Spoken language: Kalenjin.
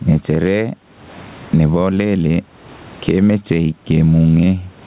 Nyecheree nipo lele kumechei kemung'e.